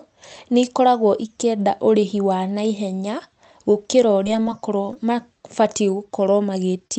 nĩ ikoragwo ikĩenda ũrĩhi wa naihenya, gũkĩra ũrĩa makorwo mabatie gũkorwo magĩĩtia